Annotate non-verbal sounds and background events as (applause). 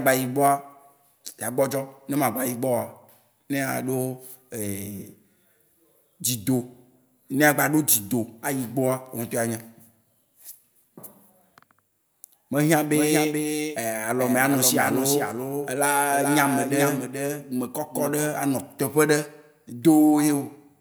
agba yi ebgɔa, la agbɔdzɔ Ne ma agba yi egbɔ oa, ne aɖo (hesitation) dzido ne agba aɖo dzido ayi egbɔa,, wò ŋutɔ anya. Mehiã be alɔ me anɔ esi alo, ela nyi ameɖe, ame kɔkɔ ɖe anɔ teƒe ɖe doo yeo,